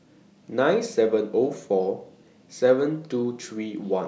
nine seven O four seven two three one